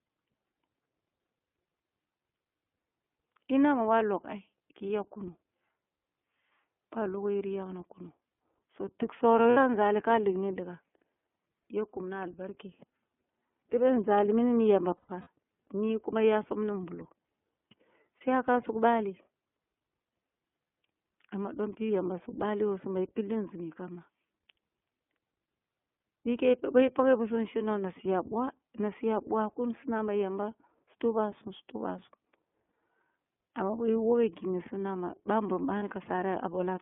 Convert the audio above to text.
Inama boh logh ai ki yakkuno so tik soro yoh a nzali ka ligni liga ya kume albaoke, paga, niyi kuma ya sobni mbulo suyaka suk bali amma dompib yamba sugh bali wo sum ba pilli nzumi kam ba bikeh boh page busum shin dong nnssu ya bwa na suya bwa kun suna ma yamba su lubasum su tubasum iwogh giyi sum na ma bamurum bana kassara bole